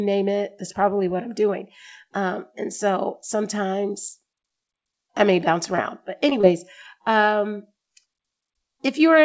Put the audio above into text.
name it. That's probably what I'm doing. Um, and so sometimes I may bounce around. But, anyways, um, if you are